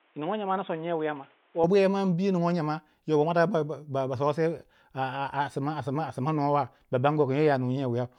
ningo nye ma bason nyiya wiyau wo bwiya yo inbiyo ma ningo nye ma ba nwati basinosei a sma nuwa wa ba bango kinyo yanu nyiya wiyau